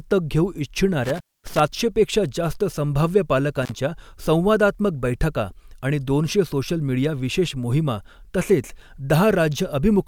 दत्तक घेऊ इच्छिणाऱ्या सातशे पेक्षा जास्त संभाव्य पालकांच्या संवादात्मक बैठका आणि दोनशे सोशल मिडिया विशेष मोहिमा तसेच दहा राज्य अभिमुखता